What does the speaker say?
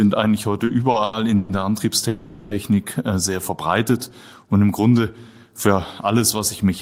eigentlich heute überall in der Antriebstechnik äh, sehr verbreitet und im Grunde für alles, was sich